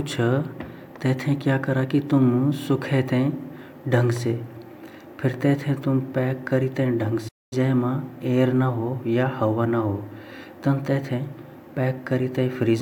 छिन आलू ते हम पहली ता हम खेतुबे निकाली ते माटा तोवा भी रख सकन अर अगर वन के नि वोन ता हम वेते काटी के भी रख सकन